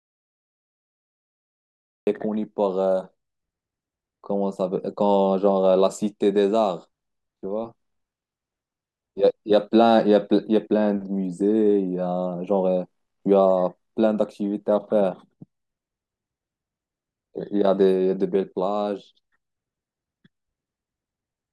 est connue par, euh, comment ça s'appelle- quand, genre, euh, la cité des arts, tu vois. Il y a, il y a plein, il y a, ple- il y a plein de musées, il y a, genre, euh, il y a plein d'activités à faire. Il y a des, il y a de belles plages.